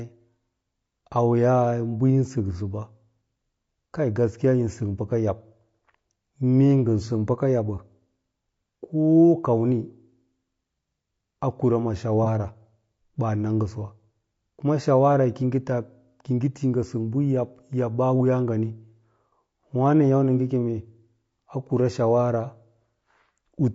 awwiya mai bɚ yin sɚksɚba kai gaskiya yin sɚk bɚka yab, mee ngɚn sɚk bɚka yabbɚ ko kamni a kura ma shawara baa na ngɚsɚwa, kama shawara kiyi ta, ki yi ngɚ sɚk bo ki yi ngɚn ti bɚ yabydi a wiiyaa ngani, wàno nɚn yau no ngɚ keme a kura shawara n